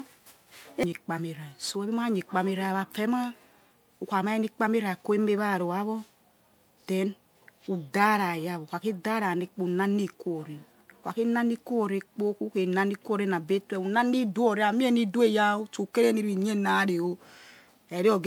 abimani ikpamarah afemai ukha mai eri ikpamirrah yor eme we ha ro ya kpo unani kuwore ukha khe nani kuwore kpo ukhei nami wore na be̱h toi who na ni ido̱ wore ami eni ido eya o̱ kere eniror he̱ nye na reh o̱ rari o̱ge